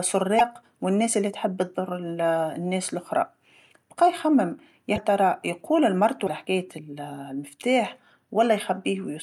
السراق والناس اللي تحب تضر ال- الناس اللخرا، بقى يخمم، يا ترى يقول لمرتو على حكاية ال- المفتاح، ولا يخبيه